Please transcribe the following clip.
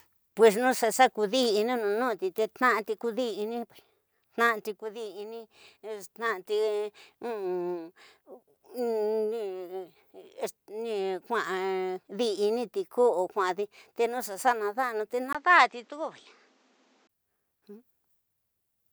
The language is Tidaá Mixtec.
Pues noxa xa kudi ñinu nxi te tna'ati, kudini uya, traiati, kudi ini traiati, tuxi, di inti, ku kuxati, te no xa xana dani te ndadati tuku vaya.